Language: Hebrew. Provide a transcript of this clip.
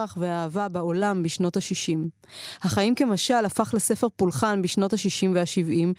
והאהבה בעולם בשנות ה-60. החיים כמשל הפך לספר פולחן בשנות ה-60 וה-70,